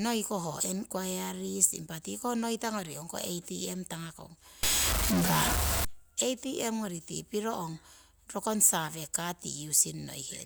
noi ho enquiries impa tiko noitakori ongkoh atm tangakong. Impa atm ngori tii piro ong rokong save card using ngoihetono.